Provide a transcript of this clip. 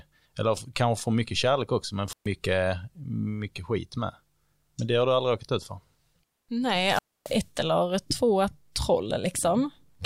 eller kanske får mycket kärlek också men mycket, mycket skit med. Men det har du aldrig råkat ut för? Nej, ett eller två troll liksom.